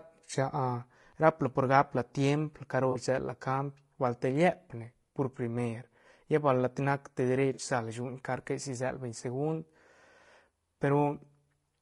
rap la por gap la tiemp ca ro isela cambi bal te liep ne pur primer lla bal ti nac te derech sal shuñ car que si shuñ car que si isel beñ segund pe ru